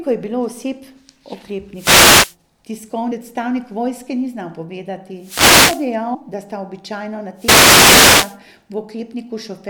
je bilo oseb v oklepniku, tiskovni predstavnik vojske ni znal povedati, je pa dejal, da sta običajno na relacijah v oklepniku